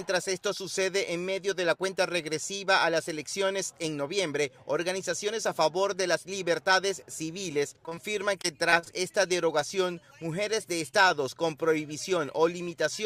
Mientras esto sucede en medio de la cuenta regresiva a las elecciones en noviembre, organizaciones a favor de las libertades civiles confirman que tras esta derogación, mujeres de estados con prohibición o limitaciones